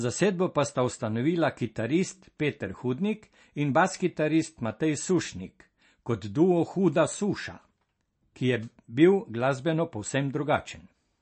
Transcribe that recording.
Zasedbo pa sta ustanovila kitarist Peter Hudnik in baskitarist Matej Sušnik, kot duo Huda suša, ki je bil glasbeno povsem drugačen.